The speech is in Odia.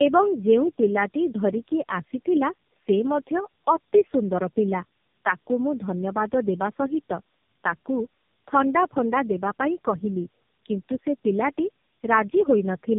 ଏବଂ ଯେଉଁ ପିଲାଟି ଧରିକି ଆସିଥିଲା, ସେ ମଧ୍ୟ ଅତି ସୁନ୍ଦର ପିଲା । ତାକୁ ମୁଁ ଧନ୍ୟବାଦ ଦେବା ସହିତ ତାକୁ ଥଣ୍ଡା ଫଣ୍ଡା ଦେବା ପାଇଁ କହିଲି କିନ୍ତୁ ସେ ପିଲାଟି ରାଜି ହୋଇନଥିଲା